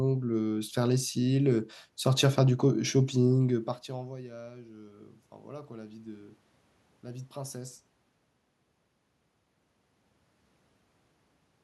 ongles, euh, se faire les cils, euh, sortir faire du co- shopping, euh, partir en voyage. euh, enfin, voilà, quoi, la vie de, la vie de princesse.